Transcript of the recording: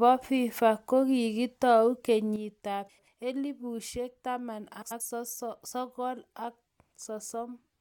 bo FIFA ko kikitou kenyit ab 1930.